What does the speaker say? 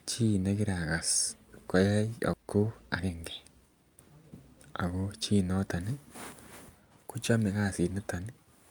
chii nekiragas koyai ko agenge ako chi noton ih kochome kasit niton ih